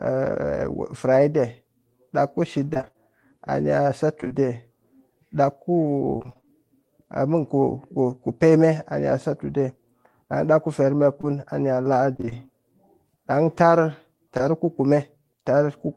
friday, ɗaak ku shida ani'a saturday, ɗaak ku i mean ku peme ani'a saturday dang ɗaak ku ferr me kun ani’ ladi ɗang tar tar ku kume tar ku